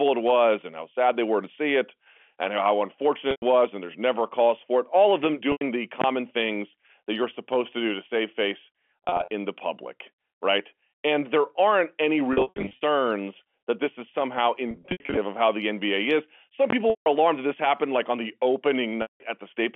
it was and how sad they were to see it and how unfortunate was, and there's never a cause for it. All of them doing the common things that you're supposed to do to save face uh, in the public, right? And there aren't any real concerns that this is somehow indicative of how the NBA is. Some people alarmed that this happened like on the opening night at the Staples